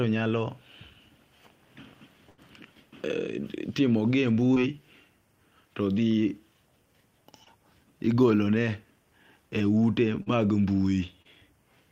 nyalo timo gi e mbui to dhi igolone e ute mad mbui.